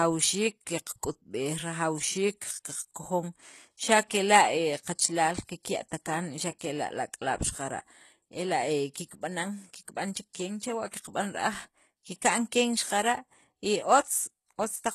rajwxiik qak'utb'ej, rajawxiik qakojon, xa kela' he qachalaal kikya't kaan, xa kela' li ak'alaab' xaqara' e la' kikb'anan, kikb'an chek keen, chewa' qaqb'an ra'aj, kikka'n keen xaqara' y otz, otz taq